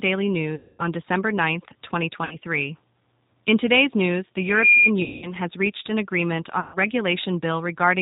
Daily News on December 9, 2023. In today's news, the European has reached an agreement on regulation bill regarding